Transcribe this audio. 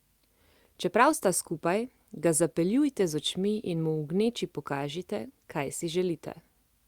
Čeprav sta skupaj, ga zapeljujte z očmi in mu v gneči pokažite, kaj si želite.